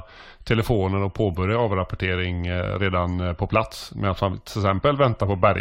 telefoner att påbörja avrapportering eh, redan eh, på plats. Med att man till exempel väntar på bärgare.